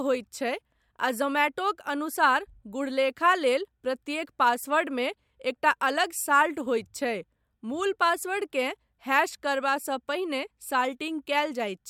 होइत छै, आ जोमैटोक अनुसार, गूढ़लेखा लेल प्रत्येक पासवर्डमे एकटा अलग 'साल्ट' होइत छै, मूल पासवर्डकेँ हैश करबासँ पहिने साल्टिंग कयल जाइत